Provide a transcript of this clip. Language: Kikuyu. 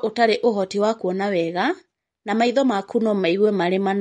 ũtarĩ ũhoti wa kuona wega, na maitho maku no maigue marĩ